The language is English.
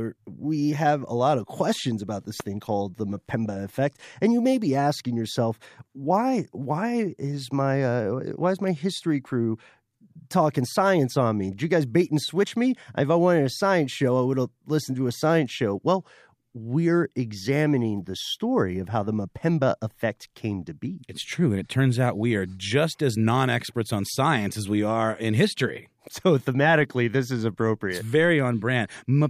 alert, we have a lot of questions about this thing called the Mpemba effect. And you may be asking yourself, why why is my uh, why is my history crew talking science on me. Did you guys bait and switch me? If I wanted a science show, I would have listened to a science show. Well, we're examining the story of how the Mapemba effect came to be. It's true. And it turns out we are just as non experts on science as we are in history. So thematically, this is appropriate. It's very on brand.